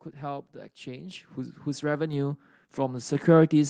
could help the exchange whose whose revenue from the securities